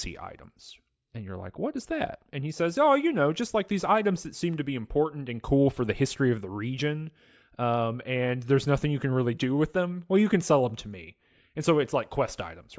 items. And you're like, what is that? And he says, oh, you know, just like these items that seem to be important and cool for the history of the region um, and there's nothing you can really do with them. Well, you can sell them to me. And so it's like quest items,